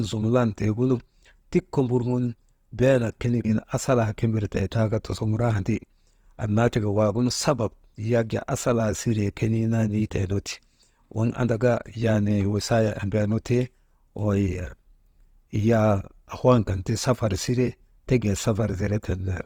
zumulan tiigunu tik komborŋun Beenak kenigin asalaa kimbirtee taa kaa tusuŋurandi, annnaa tika wagunu sabab asalaa siree kenii naa niitenu ti, waŋ andaka yaanii wisaayaa embeenu ti, wey yaa ahuwan kan ti safar sire, teket safar zireten ner.